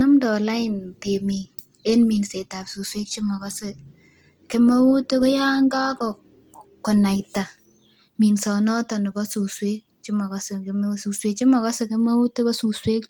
Elenomdoo lain temiik en minset ab suswek chemokose kemeut ih ko yan kakonaita minsonoto nebo suswek chemokose kemeut, suswek chemokose kemeut ih ko suswek